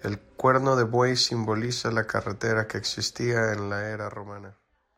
El cuerno de buey simboliza la carretera que existía en la era romana.